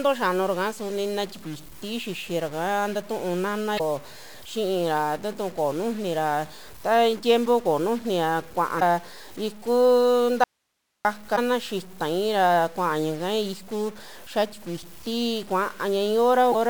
xanuraka su nina tikiuti xixiraka tatuu nanao xiira, tatu koo nujuni ra ta i'i tiempo koo nujunia kuanara ikuu ntaa kaka nanayitai ra kuañaka xiaa tikuiti, kuaña i'i hora, hora